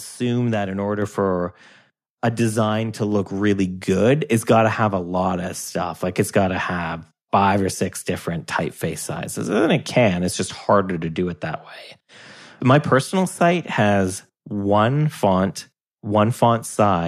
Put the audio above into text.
assume that in order for a design to look really good, it's got to have a lot of stuff. Like it's got to have five or six different typeface sizes. And it can, it's just harder to do it that way. My personal site has one font, one font size,